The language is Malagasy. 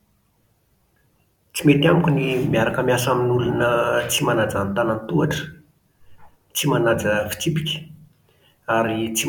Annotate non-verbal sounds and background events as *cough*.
Tsy mety amiko ny *hesitation* miaraka miasa amin'olona *hesitation* tsy manaja an-tanantohatra, tsy manaja fitsipika, ary tsy